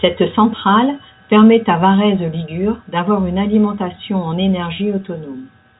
Cette centrale permet à Varese Ligure d'avoir une alimentation en énergie autonome.